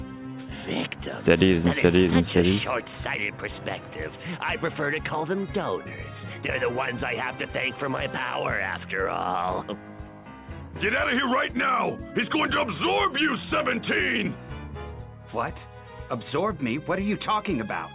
victims. Cities and cities and cities. Short-sighted perspective. I prefer to call them donors. They're the ones I have to thank for my power, after all. Get out of here right now! He's going to absorb you, 17! What? Absorb me? What are you talking about?